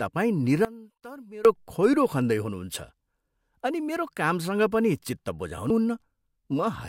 तपाईँ निरन्तर मेरो खोइरो खन्दै हुनुहुन्छ अनि मेरो कामसँग पनि चित्त बुझाउनुहुन्न। म